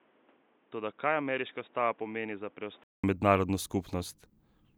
Toda, kaj ameriška stava pomeni za preostalo mednarodno skupnost?